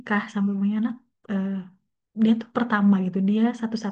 nikah, sampai punya anak. eh, dia tuh pertama gitu, dia satu-satunya